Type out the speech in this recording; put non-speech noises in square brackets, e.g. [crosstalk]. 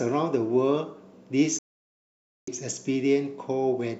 around the world this weeks [unintelligible] cold